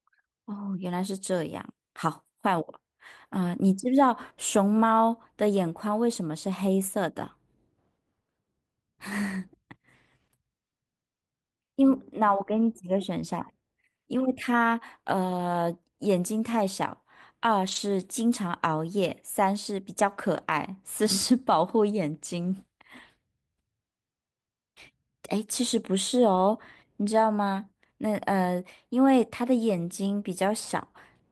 哦，原来是这样。好，换我。啊、你知不知道熊猫的眼眶为什么是黑色的？因那我给你几个选项：因为他呃眼睛太小，二是经常熬夜，三是比较可爱，四是保护眼睛。哎，其实不是哦，你知道吗？那呃，因为他的眼睛比较小，